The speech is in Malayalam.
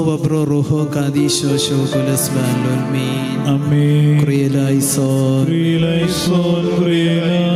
റുഹോ